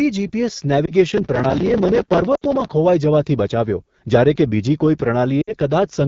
GPS. Navigation પ્રણાલીએ મને પર્વતોમાં ખોવાઈ જવાથી બચાવ્યો, જ્યારે કે બીજી કોઈ પ્રણાલીએ કદાચ